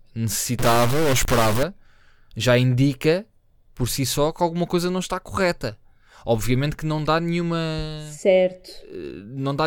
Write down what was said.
necessitava ou esperava, já indica por si só que alguma coisa não está correta. Obviamente que não dá nenhuma. Certo. Eh, não dá